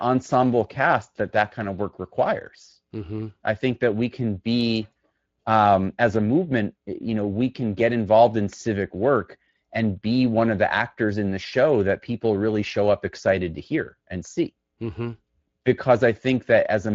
ensemble cast that that kind of work requires. Mm-hmm. I think that we can be, um, as a movement, you know, we can get involved in civic work and be one of the actors in the show that people really show up excited to hear and see. Mm-hmm. Because I think that as a